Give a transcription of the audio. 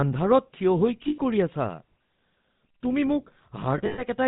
আন্ধাৰত থিয় হৈ কি কৰি আছা? তুমি মোক হাৰ্ট এটেক এটাই